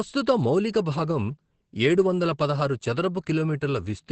ప్రస్తుత మౌలికభాగం ఏడువందల పదహారు చదరపు కిలోమీటర్ల